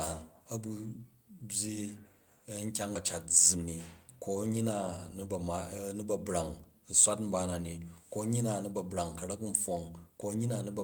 zaan, a̱ bu byyi nkyang cat zzim ni. Ko nyyi na, ni ba̱ brang u swat mba na ni, ko nyyi na ni ba̱ brang ka̱rek pfong ko nyyi na ni ba̱